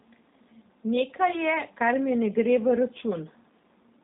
Nekaj je, kar mi ne gre v račun.